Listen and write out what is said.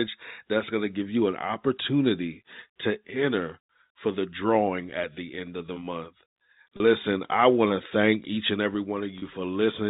That's going to give you an opportunity to enter for the drawing at the end of the month. Listen, I want to thank each and every one of you for listening,